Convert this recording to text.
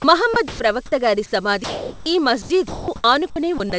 Muhammad ప్రవక్త గారి సమాధి ఈ మస్జిద్ కు ఆనుకునేవున్నది.